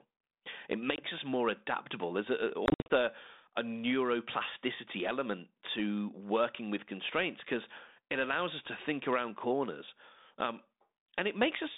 It makes us more adaptable. There's a, almost a, a neuroplasticity element to working with constraints because it allows us to think around corners. Um, and it makes us,